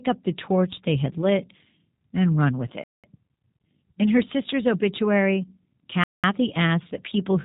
up the torch they had lit and run with it. In her sister's obituary, Kathy asked that people